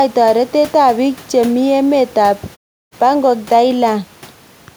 torotet ab bik chebmi emet ab Pangok Thailand.